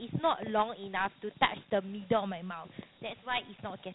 it's not long enough to touch the middle of my mouth that's why it's not